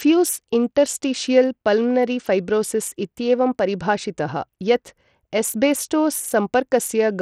diffuse interstitial pulmonary fibrosis इत्येवं परिभाषितः यत् एस्बेस्टोस् सम्पर्कस्य